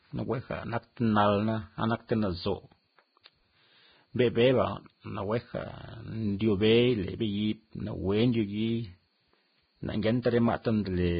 nawueja nak nal na nakta nazu be, be'ba nawueja ndyo bey le be yi' nawue ndyo yi'i, na ngenta re ma' ndole